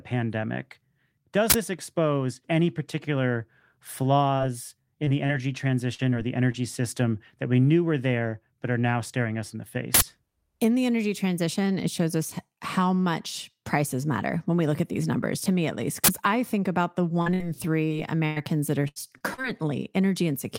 pandemic. Does this expose any particular flaws in the energy transition or the energy system that we knew were there but are now staring us in the face? In the energy transition, it shows us how much prices matter when we look at these numbers, to me at least, because I think about the one in three Americans that are currently energy insecure